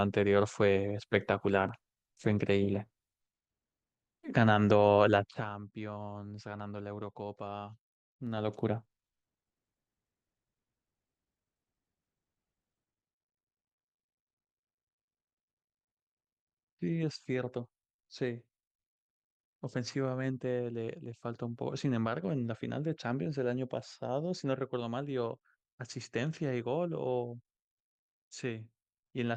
anterior fue espectacular, fue increíble. Ganando la Champions, ganando la Eurocopa, una locura. Sí, es cierto. Sí, ofensivamente le, le falta un poco. Sin embargo, en la final de Champions el año pasado, si no recuerdo mal, dio asistencia y gol o... Sí. Y en la